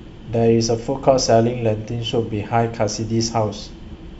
There IS A Food Court Selling Lentil Soup behind Kassidy's House